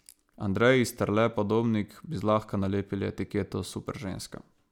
Andreji Sterle Podobnik bi zlahka nalepili etiketo superženska.